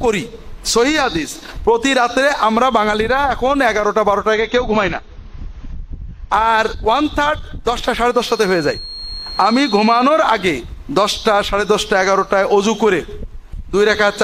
করি সহি আদিস প্রতি রাত্রে আমরা বাঙালিরা এখন এগারোটা বারোটাকে কেউ ঘুমাই না আর ওয়ান থার্ড দশটা সাড়ে দশটাতে হয়ে যায় আমি ঘুমানোর আগে দশটা সাড়ে দশটা এগারোটায় অজু করে দুই রেখা